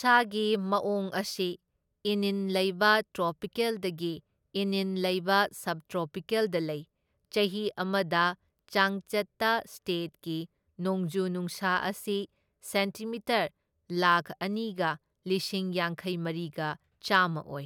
ꯑꯁꯥꯒꯤ ꯃꯥꯑꯣꯡ ꯑꯁꯤ ꯏꯅꯤꯟ ꯂꯩꯕ ꯇ꯭ꯔꯣꯄꯤꯀꯦꯜꯗꯒꯤ ꯏꯅꯤꯟ ꯂꯩꯕ ꯁꯕ ꯇ꯭ꯔꯣꯄꯤꯀꯦꯜꯗ ꯂꯩ, ꯆꯍꯤ ꯑꯃꯗ ꯆꯥꯡꯆꯠꯇ ꯁ꯭ꯇꯦꯠꯀꯤ ꯅꯣꯡꯖꯨ ꯅꯨꯡꯁꯥ ꯑꯁꯤ ꯁꯦꯟꯇꯤꯃꯤꯇꯔ ꯂꯥꯛꯈ ꯑꯅꯤꯒ ꯂꯤꯁꯤꯡ ꯌꯥꯡꯈꯩꯃꯔꯤꯒ ꯆꯥꯝꯃ ꯑꯣꯏ꯫